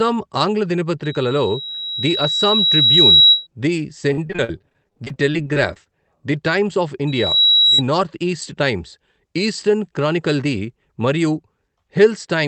ఆంగ్ల దినపత్రికలలో the Assam Tribune, the Sentinel, the Telegraph, the Times of India, the North East Times, Eastern Chronicle the మరియు hills